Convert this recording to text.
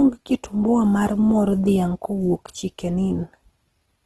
kitumbua mar mor dhiang' kowuok chicken inn